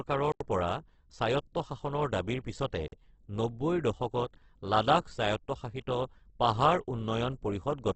চৰকাৰৰ পৰা স্বায়ত্তশাসনৰ দাবীৰ পিছতে নব্বৈৰ দশকত লাডাখ স্বায়ত্তশাসিত পাহাৰ উন্নয়ন পৰিষদ